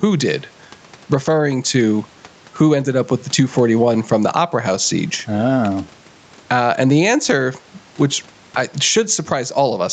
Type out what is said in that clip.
"Who did," referring to who ended up with the 241 from the Opera House siege. Oh. Uh, and the answer, which I, should surprise all of us,